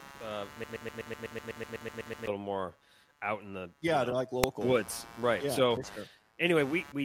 uh, maybe little more out in the yeah, they're like local woods, right? Yeah, so. Sure anyway, we we